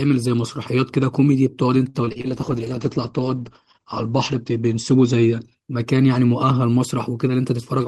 زي مسرحيات كده كوميدي بتقعد أنت والعيلة تاخد العيلة تطلع تقعد على البحر بت- بينسبوا زي مكان يعني مؤهل مسرح وكده اللي أنت تتفرج